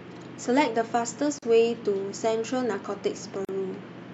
Select The fastest Way to Central Narcotics Bureau